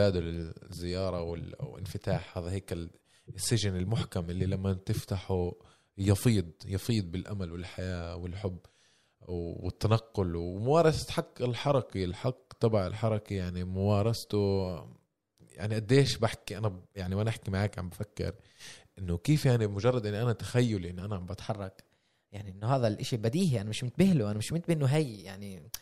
تبادل الزياره او انفتاح هذا هيك السجن المحكم اللي لما تفتحه يفيض يفيض بالامل والحياه والحب والتنقل وممارسه حق الحركه الحق تبع الحركه يعني ممارسته يعني قديش بحكي انا يعني وانا احكي معك عم بفكر انه كيف يعني مجرد اني انا تخيلي اني انا عم بتحرك يعني انه هذا الاشي بديهي انا مش منتبه له انا مش منتبه انه هي يعني